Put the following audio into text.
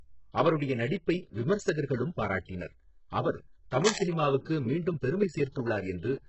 அவருடைய நடிப்பை விமர்சகர்களும் பாராட்டினர், அவர் தமிழ் சினிமாவுக்கு மீண்டும் பெருமை சேர்த்துள்ளார் என்று